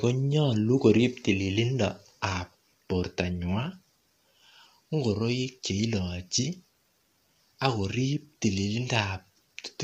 konyolu korip tililindoab bortonywai ngoroik cheilochi akorip tililindoab